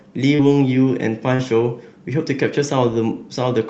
Lee Wung Yew and Pan Shou we hope to capture some of them some of the